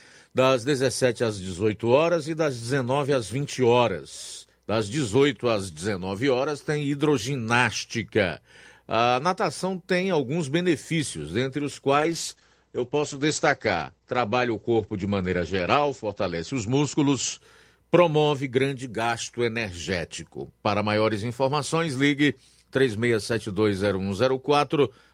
das 17 às 18 horas e das 19 às 20 horas. Das 18 às 19 horas tem hidroginástica. A natação tem alguns benefícios, dentre os quais eu posso destacar: trabalha o corpo de maneira geral, fortalece os músculos, promove grande gasto energético. Para maiores informações, ligue 36720104